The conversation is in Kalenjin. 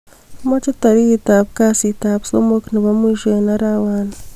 amoche tarigit ab kasit ab somok nebo mwisho en atawani